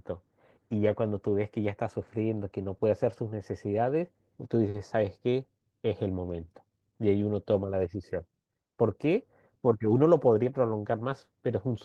Y ya cuando tú ves que ya está sufriendo, que no puede hacer sus necesidades, tú dices, ¿sabes qué? Es el momento. Y ahí uno toma la decisión. ¿Por qué? Porque uno lo podría prolongar más, pero es un